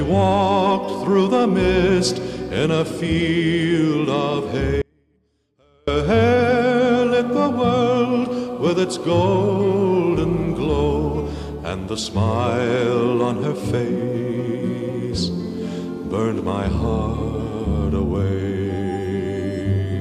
walked through the mist in a field of hay. Her hair lit the world with its golden glow, and the smile on her face burned my heart away.